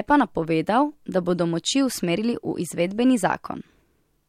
pa napovedal, da bodo moči usmerili v izvedbeni zakon.